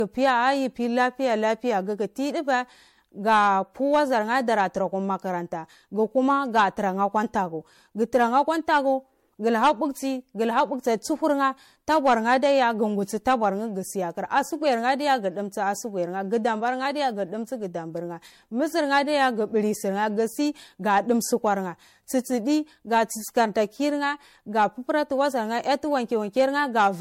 gupiya a yi pi lapiya lapiyu ahgu ku ti duvai ya pwi wajor nhen kadar tro kwa makaranta gu kuma ga tror nheh akwu ntakwu ga tarar nheh kwo ntatu gu luha puktsi tsuhur nhehe tabur nheh adaigu nguktsi tabar nheh gu siyo kuri asugwair neh adai gudum tsi asugwar neh gudoimber neh adai gudum tsi asugwar neh gudoimber neh adai gudumtgi gudomber nheh migder neh adaigu bli sur nheh gu si ga dum sutwar nheh tsitsi di ga tsatsantar kirne go prati woziyor neh ga yati wankre wanke yorneh kaga